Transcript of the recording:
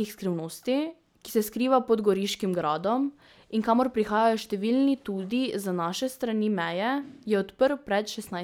skrivnosti, ki se skriva pod goriškim gradom in kamor prihajajo številni tudi z naše strani meje, je odprl pred